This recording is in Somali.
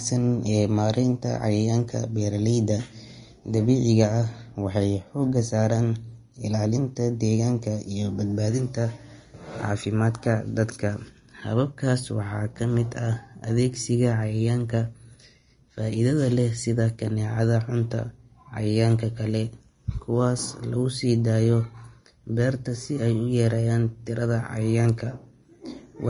ee maaraynta cayayaanka ee beeralaydu dabiiciga ah waxay xooga saaraan ilaalinta deegaanka iyo badbaadinta caafimaadka dadka. Qababkaas waxaa ka mid ah adeegsiga cayayaanka faa’iidada leh, sida adeegsiga kaneecada cuntada iyo cayayaan kale, kuwaas oo lagu sii daayo beerta si ay u yareeyaan tirada cayayaanka.